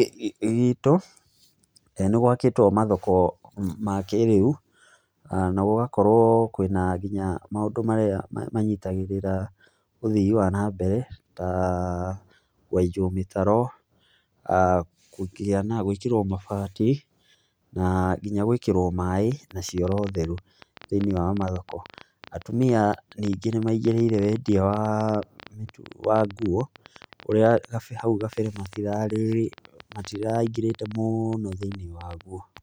gitũ, nĩgwakĩtwo mathoko ma kĩrĩu, na gũgakorwo kwina nginya maũndũ marĩa manyitagĩrĩra ũthii wa na mbere, ta kwenjwo mĩtaro, gwĩkĩrwo mabati, na nginya gwikĩrwo maĩ na cioro theru thĩiniĩ wa mathoko. Atumia ningĩ nĩ maingĩrĩire wendia wa wa nguo ũrĩa hau kabere hatirarĩ, matĩraingĩrĩte mũno thiĩniĩ waguo.